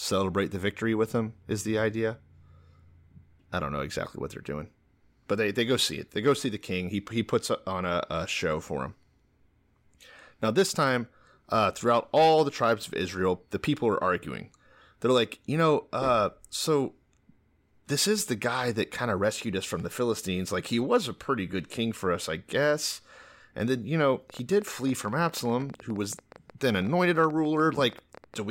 celebrate the victory with him. Is the idea? I don't know exactly what they're doing. But they, they go see it. They go see the king. He, he puts on a, a show for him. Now, this time, uh, throughout all the tribes of Israel, the people are arguing. They're like, you know, uh, so this is the guy that kind of rescued us from the Philistines. Like, he was a pretty good king for us, I guess. And then, you know, he did flee from Absalom, who was then anointed our ruler. Like, do